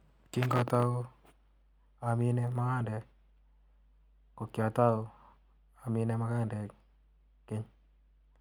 Kingo tou amine mugandek, ko kiotou amine magandek keny,